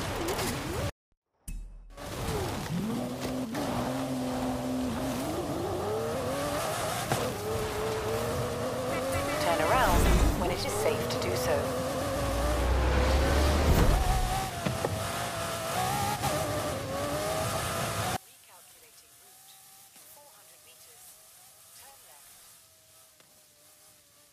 Calculating route. In 400 meters, turn left.